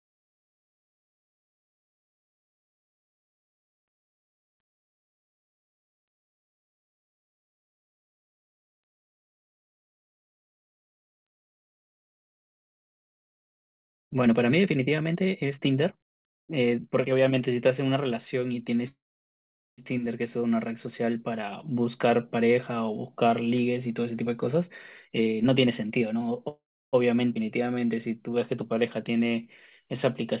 Bueno, para mí definitivamente es Tinder, eh, porque obviamente si estás en una relación y tienes Tinder, que es una red social para buscar pareja o buscar ligues y todo ese tipo de cosas, eh, no tiene sentido, ¿no? Obviamente, definitivamente, si tú ves que tu pareja tiene esa aplicación